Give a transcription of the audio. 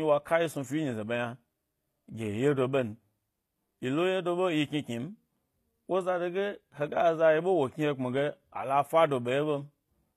wa kayi sno snu fi e nyi ze ɓe yna, gye yi ye do ɓe n. yi lo ye do be yi kni kni ni, ko zadege. Hega eza ye ɓe, wo kni he kpmi ge la fa do ɓe ye ɓem,